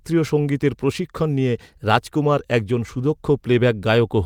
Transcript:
শাস্ত্রীয় সংগীতের প্রশিক্ষণ নিয়ে রাজকুমার একজন সুদক্ষ প্লেব্যাক গায়কও